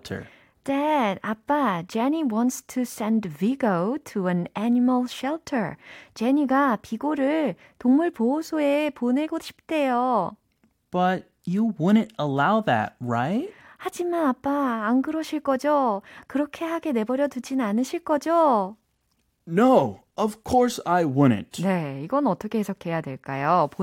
Dad, 아빠, Jenny wants to send Vigo to an animal shelter. 제니가 비고를 동물 보호소에 보내고 싶대요. But you wouldn't allow that, right? 하지만 아빠, 안 그러실 거죠? 그렇게 하게 내버려 두진 않으실 거죠? No, of course I wouldn't. 네, 이건 어떻게 해석해야 될까요?